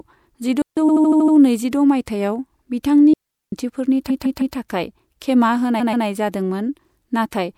जिद'जौ नैजिद' माइथायाव बिथांनि गोरोन्थिफोरनि थाखाय खेमा होनाय जादोंमोन, नाथाय